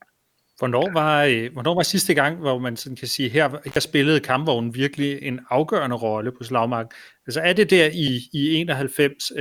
Hvornår var, øh, hvornår var sidste gang, hvor man sådan kan sige, her, spillede kampvognen virkelig en afgørende rolle på slagmarken? Altså er det der i, i 91,